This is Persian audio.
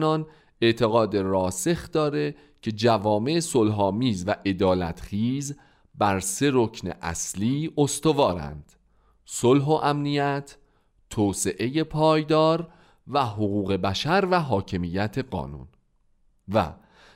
اعتقاد راسخ داره که جوامع صلحآمیز و عدالتخیز بر سه رکن اصلی استوارند صلح و امنیت توسعه پایدار و حقوق بشر و حاکمیت قانون و